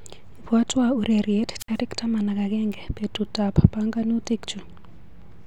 Ibwatwa ureryet tarik taman ak agenge betutap panganutikchu.